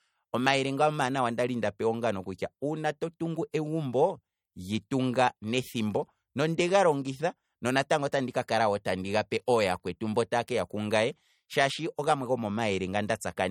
omayele ngono omaanawa ndali nda pewa, ongaano kutya uuna to tungu egumbo, lyitunga nethimbo, nondega longitha no natango otandi ka kalawo tandi ga pe oyaakwetu mbo taa keya kungaye shaashi ogamwe gomomayele nga nda tsakaneka